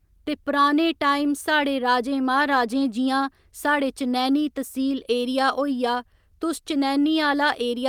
ते पराने टाइम साढ़े राजें महाराजें जि'यां साढ़े चनैह्‌नी तसील एरिया होइया तुस चनैह्‌नी आह्‌ला एरिया